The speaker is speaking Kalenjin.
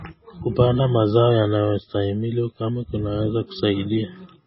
Kupanda mazao yanayostahimili ukame kunaweza kusaidia.